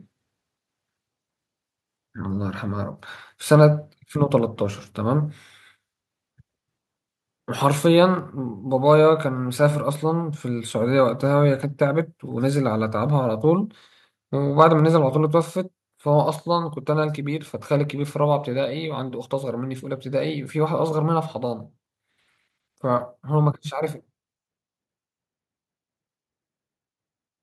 الله يرحمها يا رب في سنه 2013 تمام وحرفيا بابايا كان مسافر اصلا في السعوديه وقتها وهي كانت تعبت ونزل على تعبها على طول وبعد ما نزل على طول اتوفت فهو اصلا كنت انا الكبير فتخيل الكبير في رابعه ابتدائي وعنده اخت اصغر مني في اولى ابتدائي وفي واحد اصغر منها في حضانه فهو ما كانش عارف